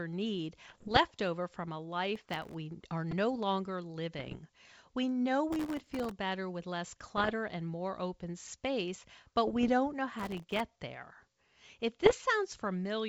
need, left over from a life that we are no longer living. We know we would feel better with less clutter and more open space, but we don't know how to get there. If this sounds familiar,